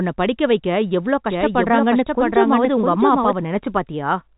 உன்ன படிக்க வைக்க எவ்ளோ கஷ்டப்படறாங்கன்னு கொஞ்சமாவது உங்கம்மா அப்பாவை நெனச்சு பாத்தியா...